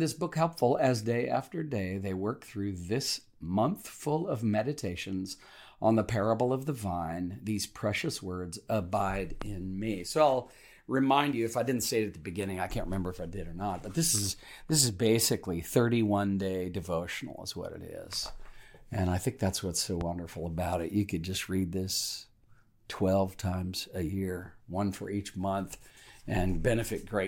this book helpful as day after day they work through this month full of meditations on the parable of the vine, these precious words abide in me. So I'll remind you if I didn't say it at the beginning, I can't remember if I did or not, but this is this is basically 31 day devotional is what it is. And I think that's what's so wonderful about it. You could just read this 12 times a year, one for each month, and benefit